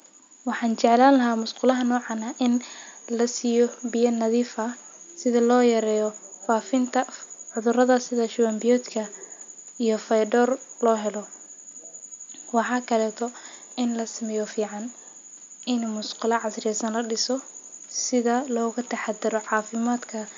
Waxan jeclani laha masqulaha nocan ah in lasiyo biyo nadhif ah si loyareyo fafinta cudurada sidhi shuwan biyodka, iyo faydor lohelo waxa kaleto in lasameyo fican ini masqula casriyesan ladiso, sidaa loga taxataro cafimadka